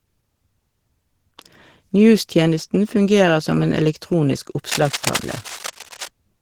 News-tjenesten fungerer som en elektronisk oppslagstavle.